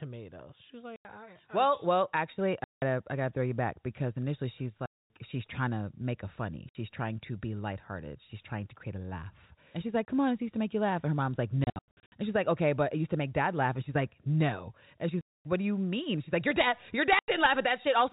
tomatoes. She was like, I, well, I well, actually, I gotta, I gotta throw you back because initially she's like, she's trying to make a funny. She's trying to be lighthearted. She's trying to create a laugh. And she's like, come on, it used to make you laugh. And her mom's like, no. And she's like, okay, but it used to make dad laugh. And she's like, no. And she's what do you mean? She's like, your dad, your dad didn't laugh at that shit. Also,